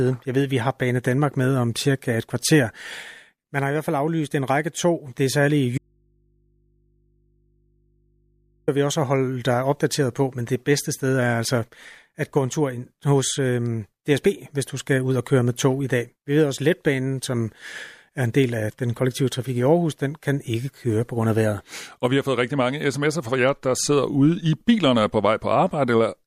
Jeg ved, at vi har Bane Danmark med om cirka et kvarter. Man har i hvert fald aflyst en række tog. Det er særligt i vi også at holde dig opdateret på, men det bedste sted er altså at gå en tur ind hos øh, DSB, hvis du skal ud og køre med tog i dag. Vi ved også, letbanen, som er en del af den kollektive trafik i Aarhus, den kan ikke køre på grund af vejret. Og vi har fået rigtig mange sms'er fra jer, der sidder ude i bilerne på vej på arbejde eller